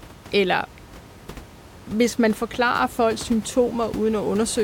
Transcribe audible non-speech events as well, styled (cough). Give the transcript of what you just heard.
(laughs) Eller hvis man forklarer folk symptomer uden at undersøge